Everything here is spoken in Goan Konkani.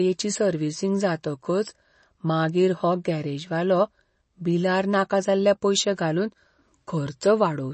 गाडयेची सर्विसींग जातकच मागीर हो गॅरेजवालो बिलार नाका जाल्ले पयशे घालून खर्च वाडोवचो